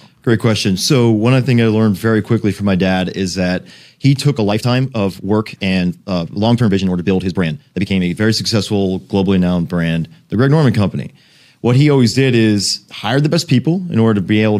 will? Great question. So one thing I learned very quickly from my dad is that he took a lifetime of work and uh, long-term vision in order to build his brand that became a very successful, globally known brand, the Greg Norman Company. What he always did is hire the best people in order to be able